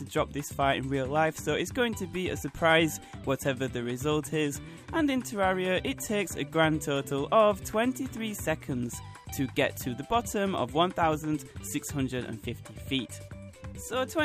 drop this far in real life, so it's going to be a surprise whatever the result is. And in Terraria, it takes a grand total of 23 seconds to get to the bottom of 1,650 feet. So